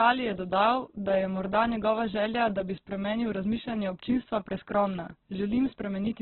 šali je dodal, da je morda njegova želja, da bi spremenil razmišljanje občinstva, preskromna: "Želim spremeniti